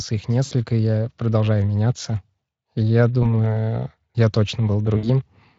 их несколько, я продолжаю меняться. я думаю, я точно был другим.